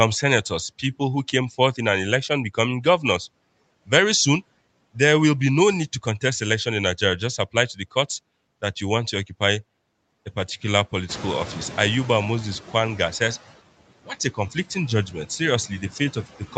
senators, people who came forth in an election becoming governors. Very soon, there will be no need to contest election in Nigeria. Just apply to the courts that you want to occupy a particular political office. Ayuba Moses Kwanga says what a conflicting judgment. Seriously, the fate of the